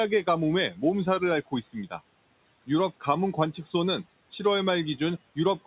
최악의 가뭄에 몸살을 앓고 있습니다. 유럽 가뭄 관측소는 7월 말 기준 유럽과